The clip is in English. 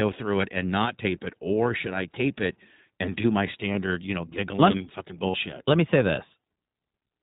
go through it and not tape it, or should I tape it and do my standard, you know, giggling fucking bullshit? Let me say this: